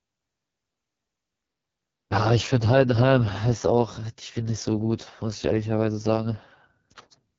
Ja, ich finde Heidenheim ist auch, die spielen nicht so gut, muss ich ehrlicherweise sagen.